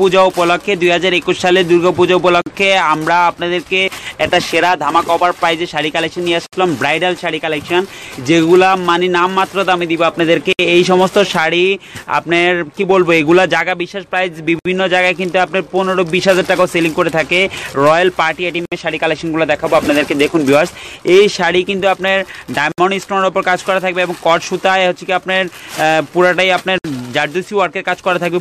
পূজা উপলক্ষে দুই সালে দুর্গাপুজো উপলক্ষে আমরা আপনাদেরকে একটা সেরা ধামা কভার প্রাইজে শাড়ি কালেকশন নিয়ে আসলাম ব্রাইডাল শাড়ি কালেকশন যেগুলা মানে নামমাত্র দামে দিব আপনাদেরকে এই সমস্ত শাড়ি আপনার কি বলবো এগুলা জায়গা বিশেষ প্রাইস বিভিন্ন জায়গায় কিন্তু আপনার পনেরো বিশ হাজার টাকাও সেলিং করে থাকে রয়্যাল পার্টি আইটেমের শাড়ি কালেকশনগুলো দেখাবো আপনাদেরকে দেখুন বিহার্স এই শাড়ি কিন্তু আপনার ডায়মন্ড স্টোনের ওপর কাজ করা থাকবে এবং কট সুতায় হচ্ছে কি আপনার পুরাটাই আপনার জারদুসি ওয়ার্কের কাজ করা থাকবে